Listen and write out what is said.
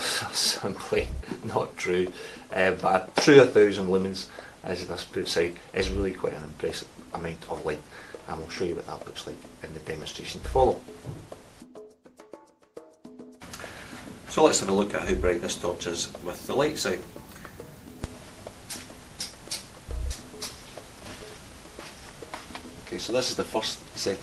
that's simply not true. Uh, but a true 1000 lumens as this boot out is really quite an impressive amount of light and we'll show you what that looks like in the demonstration to follow. So let's have a look at how bright this torch is with the lights out. Okay, so this is the first setting.